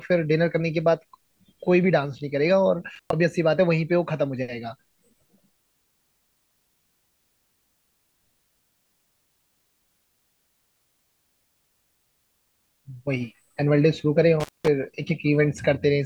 फिर डिनर करने के बाद कोई भी डांस नहीं करेगा और ऑब्वियस सी बात है वहीं पे वो खत्म हो जाएगा वही एनुअल डे शुरू करें और फिर एक एक इवेंट्स करते रहें